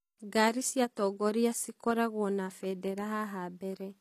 ngari cia atongoria cikoragwo na bendera haha mbere.